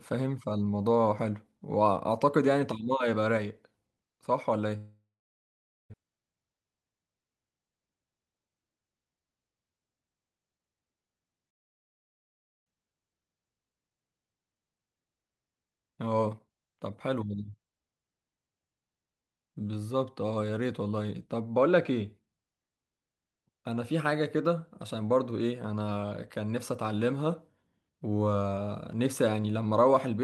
فاهم فالموضوع حلو واعتقد يعني طعمها هيبقى رايق صح ولا ايه اه طب حلو والله. بالظبط اه يا ريت والله طب بقول لك ايه انا في حاجه كده عشان برضو ايه انا كان نفسي اتعلمها ونفسي يعني لما اروح